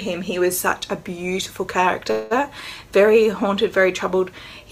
him. He was such a beautiful character, very haunted, very troubled.